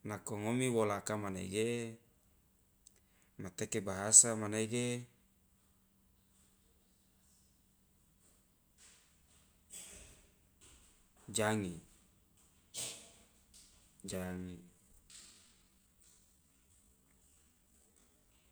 Nako ngomi wolaka manege mateke bahasa manege jange jange